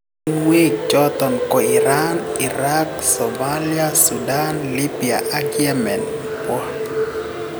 emotinwek choton ko Iran, Iraq, Somalia, Sudan, Libya ak Yemen Bw